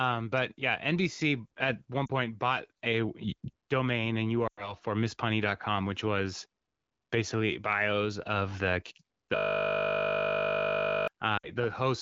Um, but yeah, NBC at one point bought a domain and URL for misspawnee.com, which was basically bios of the, the uh, the host